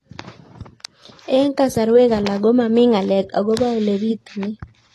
Eng' kasarwek alak ko mami ng'alek akopo ole pitunee